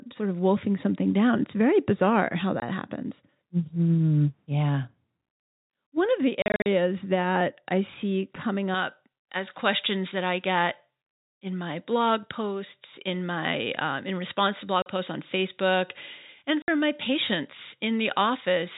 sort of wolfing something down. It's very bizarre how that happens. Mm-hmm. Yeah. One of the areas that I see coming up as questions that I get in my blog posts, in my um, in response to blog posts on Facebook, and for my patients in the office